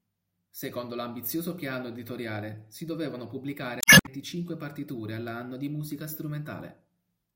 Secondo l’ambizioso piano editoriale, si dovevano pubblicare venticinque partiture all'anno di musica strumentale.